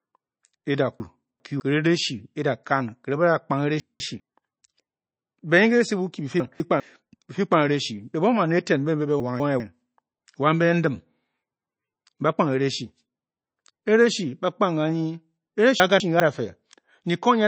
e-da kwru, kireng ereshi e-da kan, kireng ba-da-kpang ereshi Be nyin ke esi BOKi bí fí kpang bí fí kpang ereshí, Be. Buan bane eten mbe bě wanghewanghe wa bě ndim, ba kpang ereshi, ereshi ba kpang ya nyi, Ereshi nyi mgad afe nyi ko myi